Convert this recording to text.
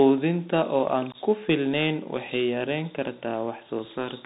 Quudinta oo aan ku filnayn waxay yarayn kartaa wax soo saarka.